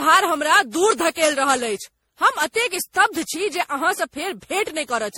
व्यवहार हमरा दूर धकेल रहल अछि। हम एतेक स्तब्ध छी जे अहाँसँ फेर भेँट नहि करय